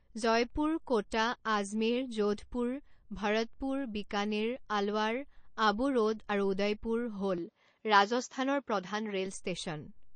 Jaipur, Kota, Ajmer, Jodhpur, Bharatpur, Bikaner, Alwar, Abu road আৰু উদয়পুৰ হ'ল ৰাজস্থানৰ প্ৰধান ৰে'ল ষ্টেচন।